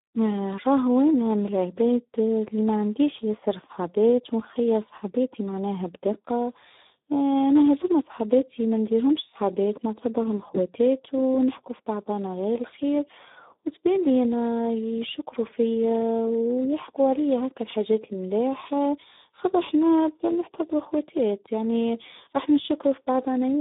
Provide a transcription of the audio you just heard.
راه وينها من العباد اللي ما عنديش ياسر صحابات وخير صحابيتي معناها بدقه. في بعضنا غير الخير. وتبيني انا يشكروا فيا ويحكوا علي هكا حاجات الملاح خاطر احنا بنعتبر اخوتيت يعني. راح نشكروا في بعضنا